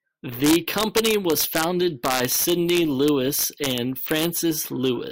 The company was founded by Sydney Lewis and Frances Lewis.